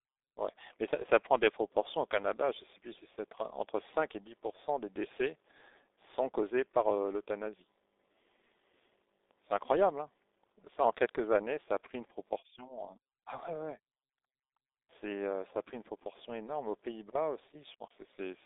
ouais. Mais ça ça prend des proportions au Canada, je ne sais plus si c'est entre entre 5 et dix pour cent des décès sont causés par, heu, l'euthanasie. C'est incroyable, hein. Ça, en quelques années, ça a pris une proportion, heu ah ouais, ouais, ouais. C'est, heu, ça a pris une proportion énorme. Aux Pays-Bas aussi, je pense que c'est